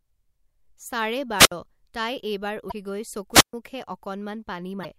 চাৰে বাৰ তাই এইবাৰ উঠি গৈ চকুৱে মুখে অকনমান পানী